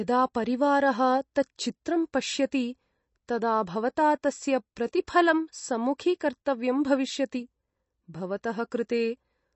यदा परिवारः तच्चित्रं पश्यति तदा भवता तस्य प्रतिफलं सम्मुखीकर्तव्यं भविष्यति। भवतः कृते